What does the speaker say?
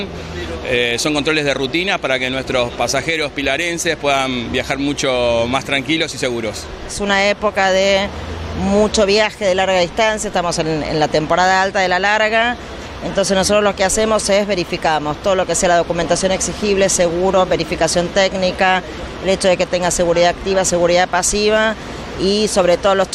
Eh, son controles de rutina para que nuestros pasajeros pilarenses puedan viajar mucho más tranquilos y seguros. Es una época de mucho viaje de larga distancia, estamos en la temporada alta de la larga, entonces nosotros lo que hacemos es verificamos todo lo que sea la documentación exigible, seguro, verificación técnica, el hecho de que tenga seguridad activa, seguridad pasiva y sobre todo los